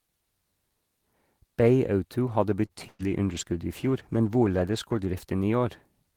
- Bay Auto hadde betydelig underskudd i fjor, men hvorledes går driften i år?